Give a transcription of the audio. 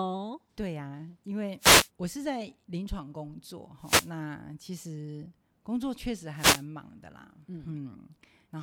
哦。对呀，因为。我是在临床工作哈，那其实工作确实还蛮忙的啦，嗯嗯，然